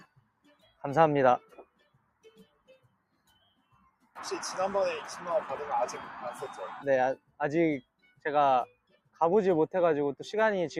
감사합니다 혹시 지난번에 20만원 받은 거 아직 안 썼죠? 네 아, 아직 제가 가보지 못해가지고 또 시간이